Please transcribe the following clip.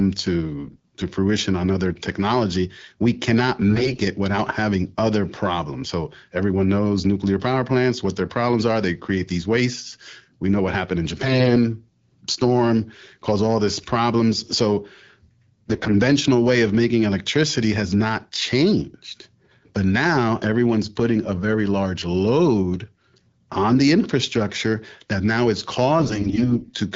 to to fruition on other technology, we cannot make it without having other problems. So everyone knows nuclear power plants, what their problems are. They create these wastes. We know what happened in Japan, storm, cause all this problems. So the conventional way of making electricity has not changed. But now everyone's putting a very large load on the infrastructure that now is causing you to